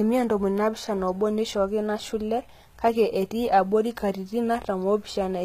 asilimia 71% neishooki nashule kake etii abori katitin artam oopishana